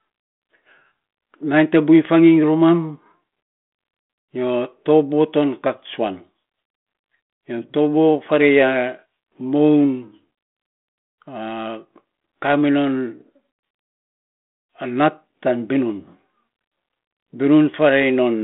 Nainy te buiny fauginy romam, nyo taboo ton kat tsuan. Nyo toboo farei yan moun kaminon nat tan kat binun. Binun farei non